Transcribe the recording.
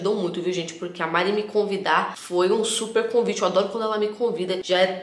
muito, viu, gente? Porque a Mari me convidar foi um super convite. Eu adoro quando ela me convida. Já é